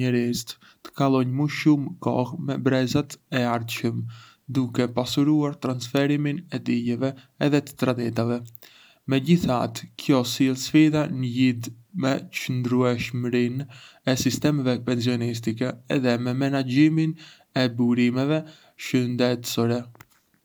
njerëzit të kalojnë më shumë kohë me brezat e ardhshëm, duke pasuruar transferimin e dijeve edhe të traditave. Megjithatë, kjo sjell sfida në lidhje me çëndrueshmërinë e sistemeve pensionistike edhe me menaxhimin e burimeve shëndetësore.